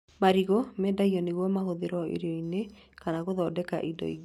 Marĩgũ mendagio nĩguo mahũthĩrwo irio-inĩ kana gũthondeka indo